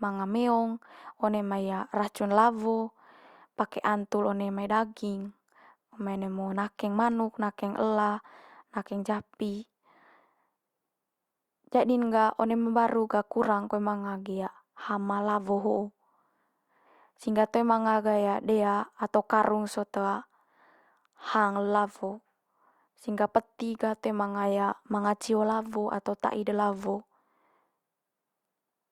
manga meong, one mai racun lawo, pake antul one mai daging, mai one mai nakeng manuk, nakeng ela, nakeng japi. Jadi'n gah one mai mbaru gah kurang koe manga gi hama lawo ho'o. Sehingga toe manga ga dea atau karung sot hang le lawo. Sehingga peti ga toe manga manga cio lawo atau tai de lawo.